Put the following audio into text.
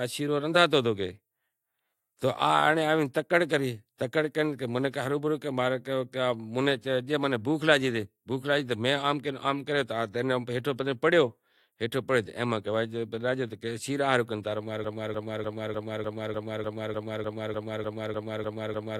ہاتھ